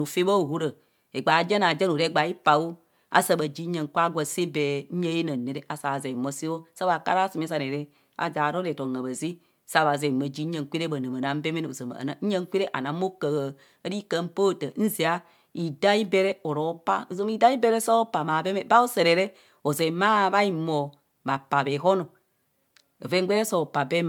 fi bha ahora egbee ajena jen ora egbee aipaa o asaa bhaji nyen gwa sas bee nya naam nere, asaa zee bha saa bho saa bha, ku ara somesane re adaa ro reton hasza, saa bha zee bha ji nya kwa re bha naamanaam bemene ozama nye kwa re anaa bho okaha ara ikaa mpootaa nzia idaa ibeere oro pas ozama idạạ ibee sii pa maa bem bas usere re ozen bha ihumo bha paa bhehem bhoven gwere soo paa bee